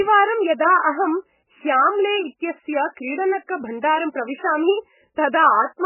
प्रतिवारं यदा अहं ह्याम्ले इत्यस्य क्रीडनकभण्डारं प्रविशामि तदा